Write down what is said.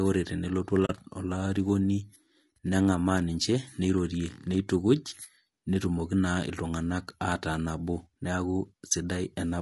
ore tenelotu olarikoni neng'amaa ninche, nirorie nitukuj, netumoki naa iltung'anak ataa nabo. Neeku sidai